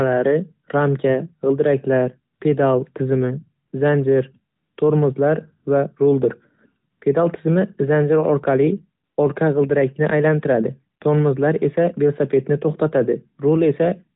qurilmalari ramka, g'ildiraklar, pedal tizimi, zanjir, tormozlar va ruldir. Pedal tizimi zanjir orqali orqa g'ildirakni aylantiradi. Tormozlar esa velosipedni to'xtatadi, rul esa